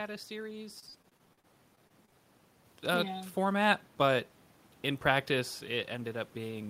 a series uh, yeah. format, but in practice, it ended up being